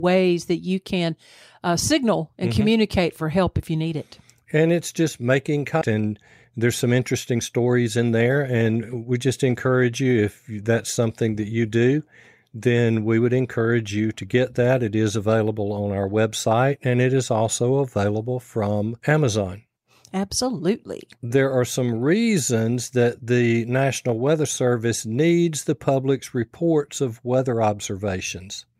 ways that you can uh, signal and mm-hmm. communicate for help if you need it. And it's just making and there's some interesting stories in there and we just encourage you if that's something that you do then we would encourage you to get that. It is available on our website and it is also available from Amazon. Absolutely. There are some reasons that the National Weather Service needs the public's reports of weather observations.